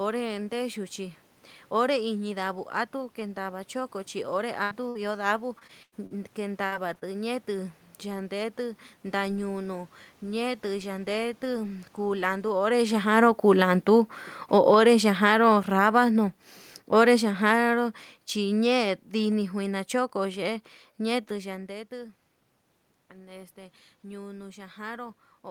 onré dexhuchi onre iji ndavuu atuke ndava choko chi onre atuu, iho ndaboo kendavatu ñietuu chandetu ñañiunu ñe'e tuu yandetu kulando onré xhakanru kulandu uu onre xhakanru ravano onre xhakanru chiñe'e dini nguina xhoko ye'e ñetuu yandetu, na este ndiunuu tajanru ho onré